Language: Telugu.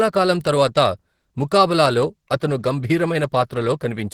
కాలం తరువాత ముకాబలాలో అతను గంభీరమైన పాత్రలో కనిపించారు.